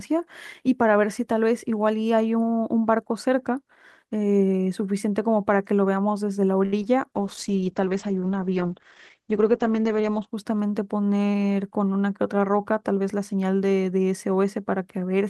y para ver si tal vez igual y hay un, un barco cerca eh, suficiente como para que lo veamos desde la orilla o si tal vez hay un avión. Yo creo que también deberíamos justamente poner con una que otra roca tal vez la señal de, de S O S para que a ver